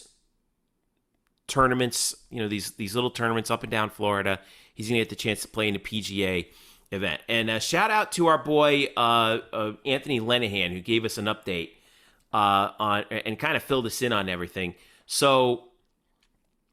tournaments. You know these these little tournaments up and down Florida. He's gonna get the chance to play in a PGA event. And uh, shout out to our boy uh, uh, Anthony Lenihan who gave us an update uh, on and kind of fill this in on everything. So